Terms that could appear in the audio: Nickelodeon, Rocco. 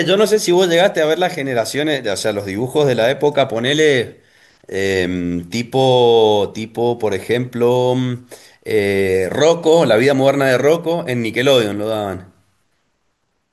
yo no sé si vos llegaste a ver las generaciones, o sea, los dibujos de la época, ponele em, tipo, tipo, por ejemplo, mm, eh, Rocco, La vida moderna de Rocco, en Nickelodeon lo daban.